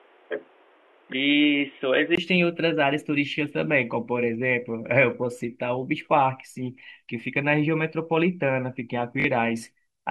Isso, existem outras áreas turísticas também, como por exemplo, eu posso citar o Beach Park, sim, que fica na região metropolitana, fica em Aquiraz.